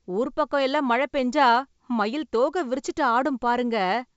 ஊர் பக்கம் எல்லாம் மழை பேஞ்சா மயில் தோகை விரிச்சிட்டு ஆடும் பாருங்க